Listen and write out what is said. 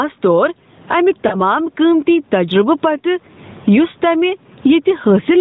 خاص طور امہ تمام قیمتی تجربہٕ پتہٕ یس تَمِہ ییٚتہ حٲصل